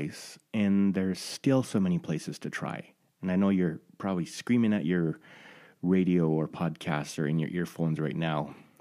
twice, and there's still so many places to try. And I know you're probably screaming at your radio or podcast or in your earphones right now